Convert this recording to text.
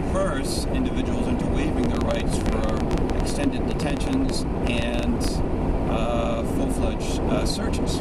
coerce individuals into waiving their rights for extended detentions and uh, full-fledged uh, searches.